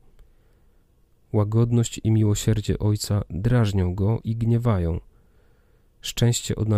Łagodność i miłosierdzie ojca drażnią go i gniewają. Szczęście